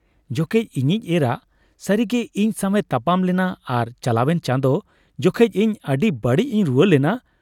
ᱡᱚᱠᱮᱡ ᱤᱧᱤᱡ ᱮᱨᱟ ᱥᱟᱹᱨᱤᱜᱮ ᱤᱧ ᱥᱟᱶᱮ ᱛᱟᱯᱟᱢ ᱞᱮᱱᱟ ᱟᱨ ᱪᱟᱞᱟᱣᱮᱱ ᱪᱟᱸᱫᱳ ᱡᱚᱠᱷᱮᱡ ᱤᱧ ᱟᱹᱰᱤ ᱵᱟᱹᱲᱤᱡ ᱤᱧ ᱨᱩᱣᱟᱹ ᱞᱮᱱᱟ